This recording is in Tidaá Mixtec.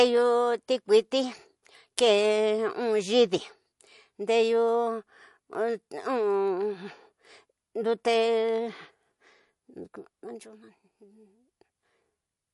ndeyu tikuiti keé nyidi, ndeyu mnindute,